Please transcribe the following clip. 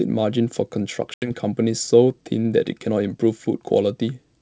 margins for construction companies so thin that they cannot improve food quality